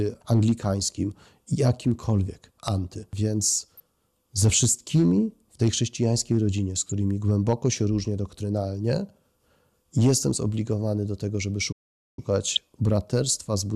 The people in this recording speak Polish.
antyanglikańskim, jakimkolwiek anty. Więc ze wszystkimi w tej chrześcijańskiej rodzinie, z którymi głęboko się różnię doktrynalnie, jestem zobligowany do tego, żeby szukać braterstwa